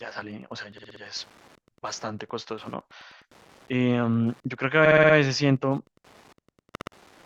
ya sale, o sea, ya es bastante costoso, ¿no? Eh, um, yo creo que a veces siento,